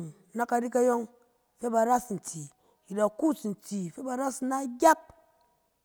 nari kayɔng fɛ ba ras ntsi, da kuus ntsi fɛ ba ras ina gyat.